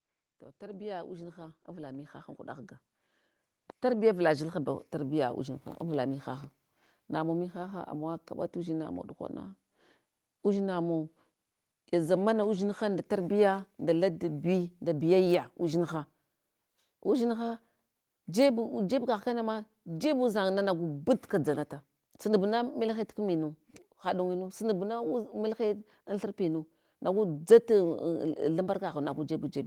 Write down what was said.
To tarbiya udzinha avla mihaha anhuɗa ghga, tarbiya avla dzilhabew, tarbiya udizinho avla mihaha, namawa mihaha amawa kaɗa tudzinamawa ɗughana, udzinamau yazamana udzinha ndg tarbiya, nda ladabi ndabiyaya udzinha. Udzinha jeb, jeb kagh kanama jeb udzang na nagu but ka dzanata, sunabna melhe tkminu, haɗagwinu, sunabna udz melhe an thurpinu, nagu dzat, thambarakagh nagu jebu jebin,